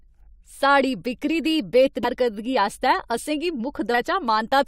साढ़ी बिक्री दी बेह्तरीन कारकरदगी आस्तै असें गी मुक्ख चा मानता